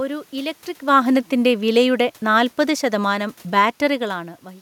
ഒരു ഇലക്ട്രിക് വാഹനത്തിന്റെ വിലയുടെ നാല്‍പതു ശതമാനം ബാറ്ററികളാണ്